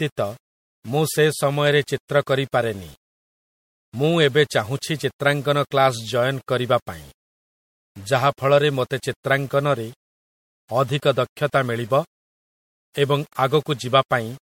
ତ ମୁଁ ସେ ସମୟରେ ଚିତ୍ର କରିପାରେନି। ମୁଁ ଏବେ ଚାହୁଁଛି ଚିତ୍ରାଙ୍କନ କ୍ଳାସ୍ ଯଏନ୍ କରିବା ପାଇଁ, ଯାହାଫଳରେ ମୋତେ ଚିତ୍ରାଙ୍କନରେ ଅଧିକ ଦକ୍ଷତା ମିଳିବ ଏବଂ ଆଗକୁ ଯିବା ପାଇଁ